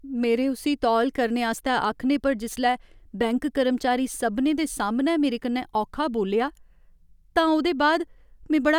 मेरे उस्सी तौल करने आस्तै आखने पर जिसलै बैंक कर्मचारी सभनें दे सामनै मेरे कन्नै औखा बोल्लेआ तां ओह्दे बाद में बड़ा